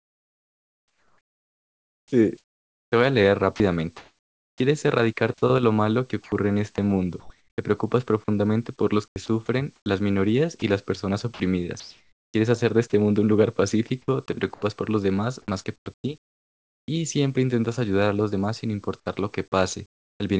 Sí. Te voy a leer rápidamente. Quieres erradicar todo lo malo que ocurre en este mundo. Te preocupas profundamente por los que sufren, las minorías y las personas oprimidas. Quieres hacer de este mundo un lugar pacífico, te preocupas por los demás más que por ti y siempre intentas ayudar a los demás sin importar lo que pase. El